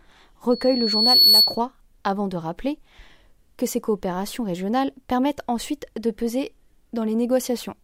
recueille le journal La Croix avant de rappeler que ces coopérations régionales permettent ensuite de peser dans les négociations